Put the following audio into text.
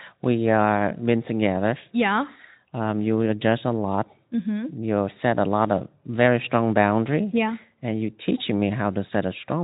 we are uh, been together. Yeah. Um, you adjust a lot. Mm-hmm. You set a lot of very strong boundary. Yeah. And you teaching me how to set a strong